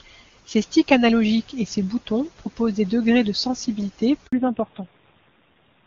Ses sticks analogiques et ses boutons proposent des degrés de sensibilité plus importants.